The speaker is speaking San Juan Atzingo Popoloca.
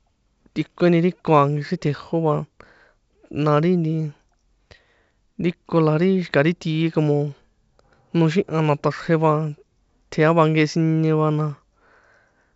tikueni ri ko a kexri tjejó va, nari nti ri ko la ri xi̱ka̱ ri tie como noxíha na taxrje va, tjea va nke sinie va, na